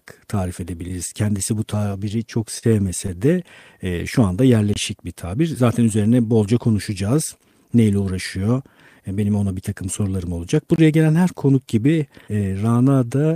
tarif edebiliriz. Kendisi bu tabiri çok sevmese de e, şu anda yerleşik bir tabir. Zaten üzerine bolca konuşacağız. Neyle uğraşıyor? E, benim ona bir takım sorularım olacak. Buraya gelen her konuk gibi e, Rana da